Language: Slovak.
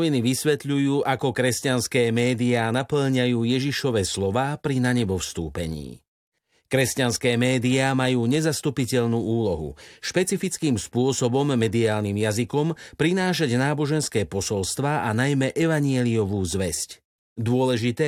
noviny vysvetľujú, ako kresťanské médiá naplňajú Ježišove slová pri na nebo vstúpení. Kresťanské médiá majú nezastupiteľnú úlohu špecifickým spôsobom mediálnym jazykom prinášať náboženské posolstva a najmä evanieliovú zväzť. Dôležité